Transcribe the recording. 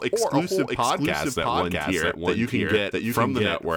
or a whole exclusive podcast at one tier that you can get